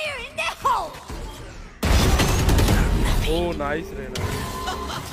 Oh, nice, Raina